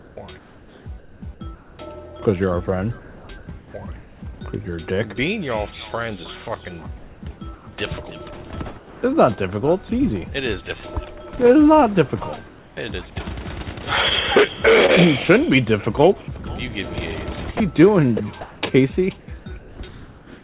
Because you're our friend. Because you're a dick. Being y'all's friends is fucking difficult. It's not difficult, it's easy. It is difficult. It is not difficult. It is difficult. it shouldn't be difficult. You give me AIDS. What are you doing, Casey?